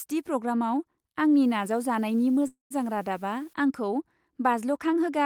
प्रग्रामाव आंनि नाजावजानायनि मोजां रादाबा आंखौ बाज्ल'खांहोगासिनो